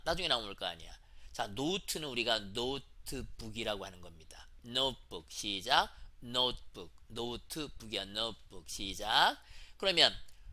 나중에 나올 거 아니야 자 노트는 우리가 노트북이라고 하는 겁니다 노트북 시작 노트북 노트북이야 노트북 시작 그러면